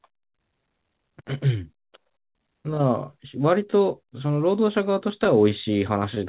なあ、割と、その労働者側としては美味しい話